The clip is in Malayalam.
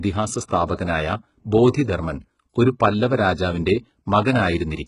ഇതിഹാസ സ്ഥാപകനായ ബോധിധർമ്മൻ ഒരു പല്ലവ രാജാവിന്റെ മകനായിരുന്നിരിക്കാം.